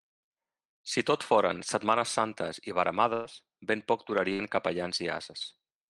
Si tot foren setmanes santes i veremades, ben poc durarien capellans i ases.